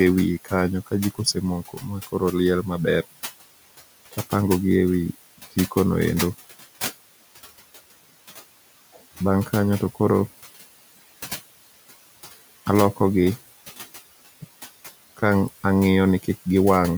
e wie kanyo ka jiko osemoko makoro liel maber. To apangogi e wi jiko noendo. Bang' kanyo to koro alokogi ka ang'iyoni kik giwang'